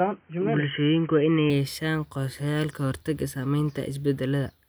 Bulshooyinku waa inay yeeshaan qorshayaal ka hortagga saameynta isbedelada.